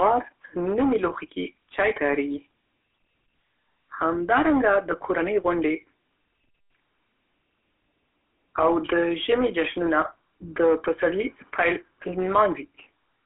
نومې لوښي کې چای تیارېږي. همدارنګه، د کورنۍ غونډې او د ژمي جشنونه د پسرلي پیل نمانځي.